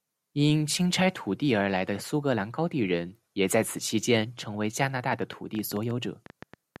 因清拆土地而来的苏格兰高地人也在此期间成为加拿大的土地所有者。